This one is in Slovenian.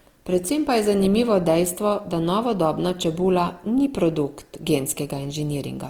Predvsem pa je zanimivo dejstvo, da novodobna čebula ni produkt genskega inženiringa.